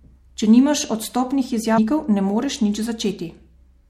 Če nimaš odstopnih izjav lastnikov, ne moreš niti začeti.